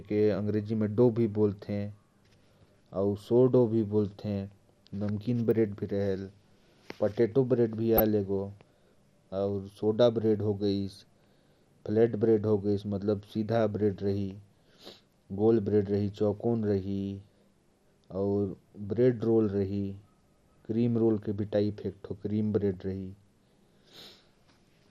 जिन्हें अंग्रेजी में 'टोस्ट ब्रेड','फ्लैट ब्रेड' कहा जाता है। इसके साथ-साथ चौकोर, गोल ब्रेड, और क्रीम ब्रेड भी होते हैं।